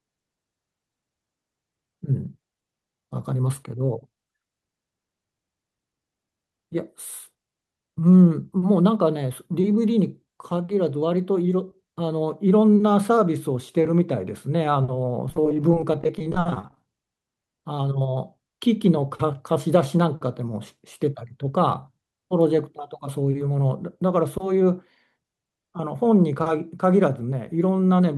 うん、わかりますけど、いや、すうん、もうなんかね、DVD に限らず、割といろ、あの、いろんなサービスをしてるみたいですね。あの、そういう文化的な、あの、機器のか貸し出しなんかでもし、してたりとか、プロジェクターとかそういうもの、だだからそういう、あの本にかぎ限らずね、いろんなね、